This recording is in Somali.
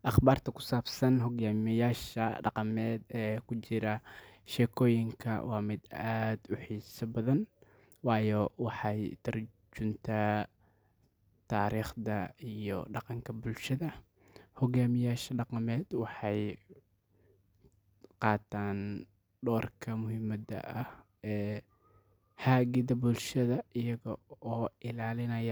Akhbaarta ku saabsan hogaamiyayaasha dhaqameed ee ku jira sheekooyinka waa mid aad u xiiso badan, waayo waxay ka tarjuntaan taariikhda iyo dhaqanka bulshada. Hogaamiyayaasha dhaqameed waxay qaataan doorka muhiimka ah ee hagidda bulshada iyaga oo ilaalinaya